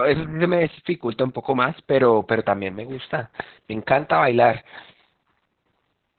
sí se me dificulta un poco más, pero, pero también me gusta. Me encanta bailar.